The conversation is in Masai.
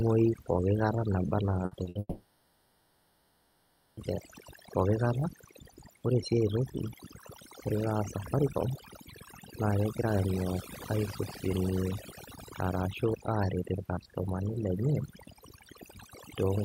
pooki kata teningoru ninche pooki kata, ore sia toki ore taata Safaricom na kegira anyok aisosonie arashu aret irkastomani lenye